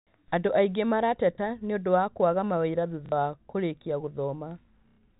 Andũ aingĩ marateta nĩũndũ wa kwaga mawĩra thutha wa kũrĩkia gũthoma